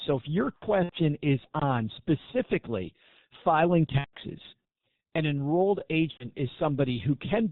So if your question is on specifically filing taxes, an enrolled agent is somebody who can